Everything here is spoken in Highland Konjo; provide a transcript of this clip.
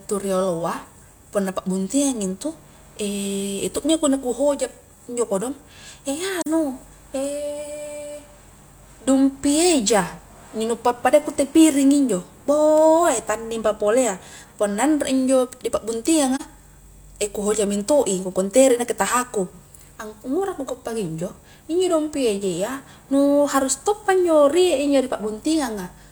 tu rioloa, punna pa'buntingang intu iya tokji injo nu ku hoja injo kodong, anu dumpi eja, injo nu pappadayya ku utte piring injo, bou tanning pa polea, punna anre injo di pakbuntingang ku hoja mento i, kukua ntere i nakke taha ku, angngura ku kua pakinjo, injo dumpi ejayya, nu harus toppa injo riek injo ri pa'buntingang a,